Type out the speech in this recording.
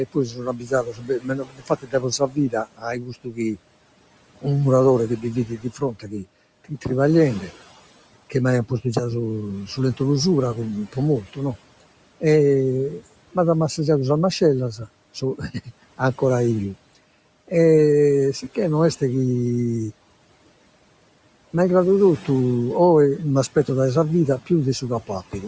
poi si sun abbizados infatti devo sa vida ai custu chi, unu muradore chi bi fit di fronte chi fit trapagliende, chi m'aian postu già su su lentolu supra, pro mortu no, e m'at massaggiadu sas mascellas ancora 'iu, e sicchè no est chi, totu oe m'aspetto dai sa vida pius de su chi ap'appidu,